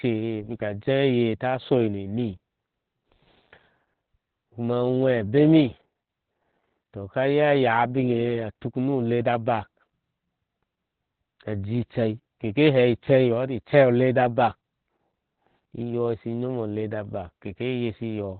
eckye baka jeh iye taiya a shoi ni eni kuma uŋwɛ́ɨ abemi toh k ya yaya abiŋe ye atuk nu weda baki a jijji icer keke hee oyire ecei inyono lete icei o lada ba inyo ishu eyomo o lrda bak keke yeshi yo